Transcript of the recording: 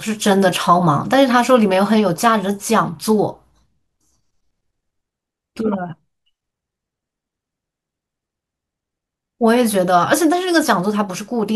是真的超忙，但是他说里面有很有价值的讲座。对，我也觉得，而且但是那个讲座它不是固定